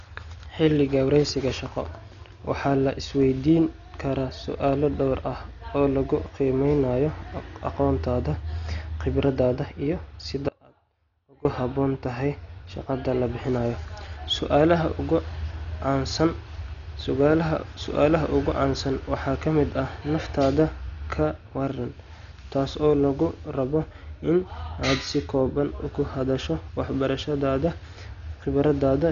Xilliga wareysiga shaqo, waxaa la isweydiin karaa su’aalo dhowr ah oo lagu qiimeynayo aqoontaada, khibradaada, iyo sida habboon tahay shaqada la bixinayo. Su’aalaha ugu caansan waxaa ka mid ah: “Naftaada ka warran,” taas oo lagu rabayo in aad si kooban uga hadasho waxbarashadaada, khibraddaada